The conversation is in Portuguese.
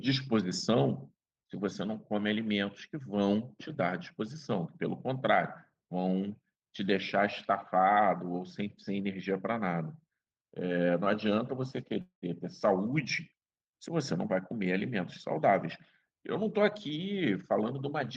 disposição se você não come alimentos que vão te dar disposição, que, pelo contrário, vão te deixar estafado ou sem, sem energia para nada. É, Não adianta você querer ter saúde se você não vai comer alimentos saudáveis. Eu não estou aqui falando de uma